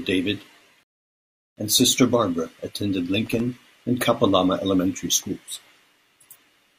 David, and sister Barbara attended Lincoln and Kapalama elementary schools.